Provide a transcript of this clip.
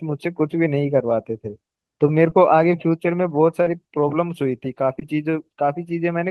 मुझसे कुछ भी नहीं करवाते थे तो मेरे को आगे फ्यूचर में बहुत सारी प्रॉब्लम्स हुई थी काफी चीजें काफी चीजें मैंने